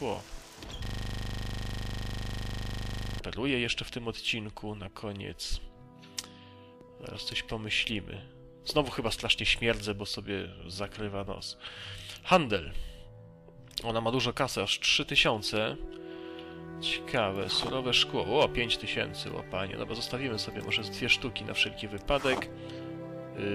szkło. zreperuje jeszcze w tym odcinku na koniec. Zaraz coś pomyślimy. Znowu chyba strasznie śmierdzę, bo sobie zakrywa nos. Handel. Ona ma dużo kasy, aż 3000. Ciekawe, surowe szkło. O, 5000, łapanie. No bo zostawimy sobie może z dwie sztuki na wszelki wypadek.